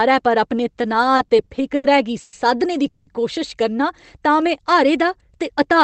थाह्‌रै पर अपने तनाऽ ते फिकरै गी साद्धने दी कोशश करनां तां में हारे दा ते हताश